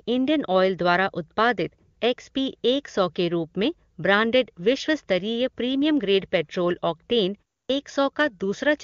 Indian Oil द्वारा उत्पादित X P एक सौ के रूप में ब्रांडेड विश्व स्तरीय प्रीमियम ग्रेड पेट्रोल ऑक्टेन एक सौ का दूसरा